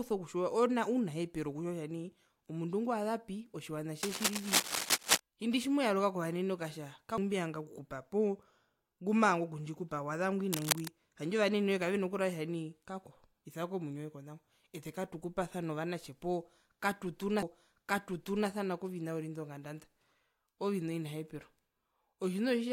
kutjiwa ouna hepero wokutjiwa kutja nai omundu ngwi wazapi otjiwana tje tjirivii indi tjimoyaruka kovanene okatja kako ngumeyanga okukupa poo ngumavanga okundjikupawaza ngwi nai ngwi handje ovanenewe kavena kuraerwa kutja nai kako isako mwinyo woye konango ete katukupasana ovanatje poo katutunasana kovina uriri indo zonganda nda oovina ovinahepero. Otjina